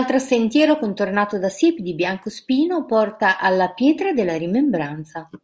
altro sentiero contornato da siepi di biancospino porta alla Pietra della Rimembranza.